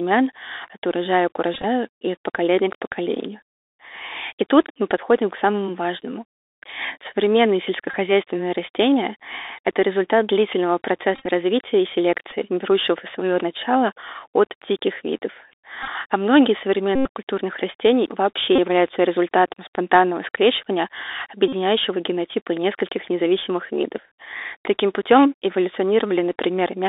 семян от урожая к урожаю и от поколения к поколению. И тут мы подходим к самому важному. Современные сельскохозяйственные растения — это результат длительного процесса развития и селекции, берущего свое начало от диких видов — а многие современных культурных растений вообще являются результатом спонтанного скрещивания, объединяющего генотипы нескольких независимых видов. Таким путем эволюционировали, например,